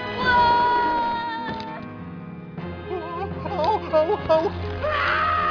Ah! oh, oh, oh. oh.